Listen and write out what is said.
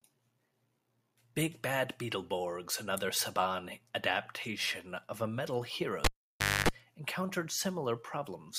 "Big Bad Beetleborgs", another Saban adaptation of a Metal Heroes encountered similar problems.